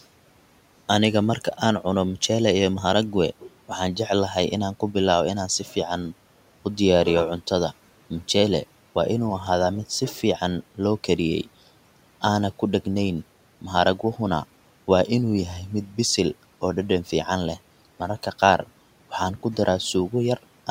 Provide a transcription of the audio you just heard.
Aniga marka aan cuno mchele iyo maharagwe, waxaan jecelahay inaan ku bilaabo inaan si fiican u diyairiyo cuntada. Mchele waa inuu ahaadaa mid si fiican loo kariyey, aana ku dhegganayn, maharagwahuna waa inuu yahay mid bisil oo dhadhan fiican leh. Mararka qaar waxaan ku daraa suugo yar